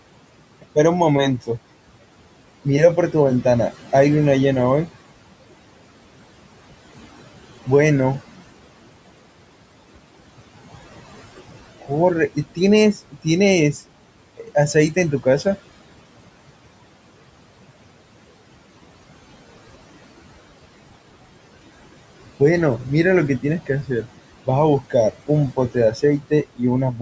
Espera un momento. Mira por tu ventana. ¿Hay luna llena hoy? Bueno. Corre, eh, ¿tienes, tienes eh, aceite en tu casa? Bueno, mira lo que tienes que hacer. Vas a buscar un pote de aceite y unas